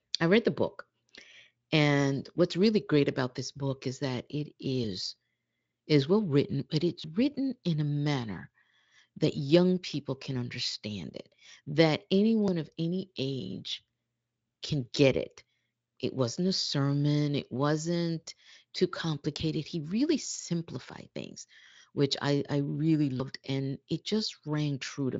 I read the book. And what's really great about this book is that it is is well written, but it's written in a manner that young people can understand it, that anyone of any age can get it. It wasn't a sermon, it wasn't too complicated. He really simplified things, which I, I really loved, and it just rang true to